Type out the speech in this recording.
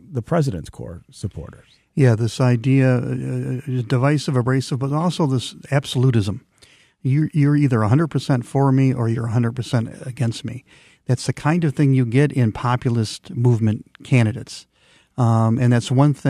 the president's core supporters. Yeah, this idea is uh, uh, uh, divisive, abrasive, but also this absolutism. You're, you're either 100% for me or you're 100% against me. That's the kind of thing you get in populist movement candidates. Um, and that's one thing